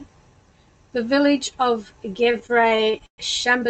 The village of Gevrey-Chambertin